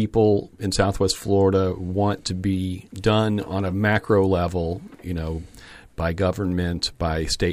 people in Southwest Florida want to be done on a macro level, you know, by government, by state